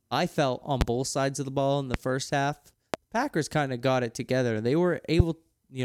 I felt on both sides of the ball in the first half. Packers kind of got it together. They were able, you